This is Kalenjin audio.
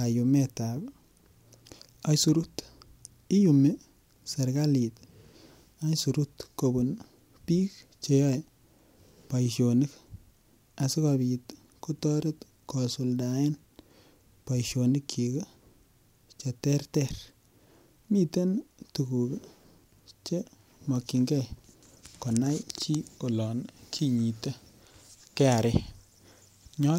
kayumetab isurut iyumi sirkalit isurut kobut bik cheyoe boishonik asikopit kotoret kosuldaen boishonik chik kii cheterter. Miten tukuk kii chemokingee konai chii olon kinyiti KRA